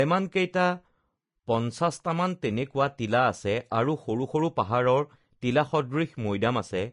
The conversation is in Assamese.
ভালেমানকেইটা পঞ্চাশটামান তেনেকুৱা টিলা আছে সৰু সৰু পাহাৰৰ টিলা সদৃশ মৈদাম আছে,